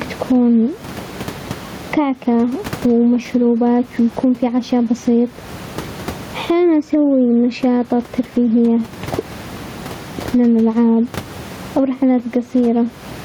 تكون كعكة ومشروبات ويكون في عشاء بسيط، احيانا نسوي نشاطات ترفيهية العاب او رحلات قصيرة،